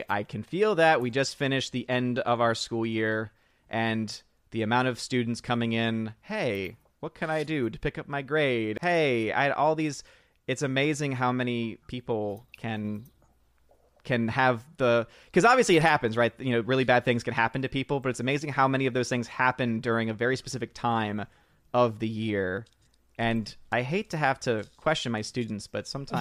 I can feel that. We just finished the end of our school year and the amount of students coming in, hey, what can I do to pick up my grade? Hey, I had all these it's amazing how many people can can have the because obviously it happens right you know really bad things can happen to people but it's amazing how many of those things happen during a very specific time of the year and i hate to have to question my students but